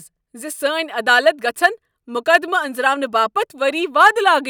ز سٲنۍ عدالت گژھن مقدمہٕ انزراونہٕ باپتھ ؤری وادٕ لاگٕنۍ۔